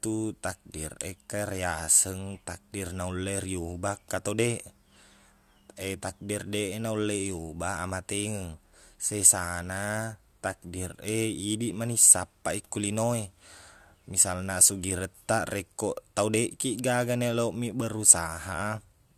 Iyatu takdir e, engka riyaseng takdir naulle riubah engka to deq. Takdir deqnulle iyubah, ammatengeng. Sesana takdir e, idiq mani sappai ko lino e. Misalna, asugirettaq. Rekko tau deqkiqgaga naeloqmiq berusaha,